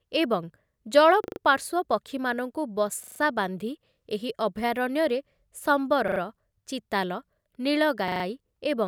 ଏବଂ ଜଳପାର୍ଶ୍ୱ ପକ୍ଷୀମାନଙ୍କୁ ବସା ବାନ୍ଧି ଏହି ଅଭୟାରଣ୍ୟରେ ସମ୍ବର, ଚିତାଲ, ନୀଳଗାଇ ଏବଂ